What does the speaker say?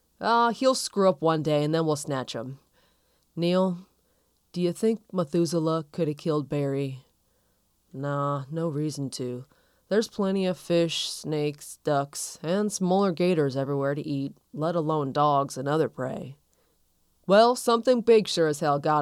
Ah, he'll screw up one day and then we'll snatch him. Neil, do you think Methuselah could have killed Barry? Nah, no reason to. There's plenty of fish, snakes, ducks, and smaller gators everywhere to eat, let alone dogs and other prey. Well, something big sure as hell got